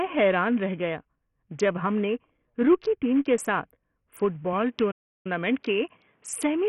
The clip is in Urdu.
حیران رہ گیا جب ہم نے روکی ٹیم کے ساتھ فٹ بال ٹورنامنٹ کے سیمی فائنل